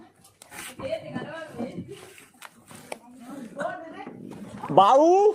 बाऊ